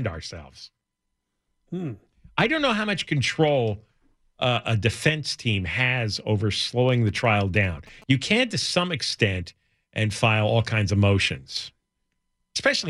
ourselves? Hmm. I don't know how much control uh, a defense team has over slowing the trial down. You can, to some extent, and file all kinds of motions, especially